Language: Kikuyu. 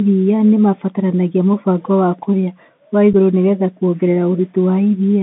iria nĩ mabataraga mũbango wa kũrĩa wa igũrũ nĩ getha kuongerera ũruti wa iria.